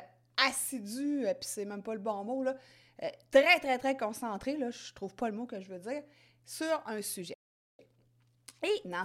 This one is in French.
assidue, puis c'est même pas le bon mot, très, très, très concentré, là, je trouve pas le mot que je veux dire, sur un sujet. Et dans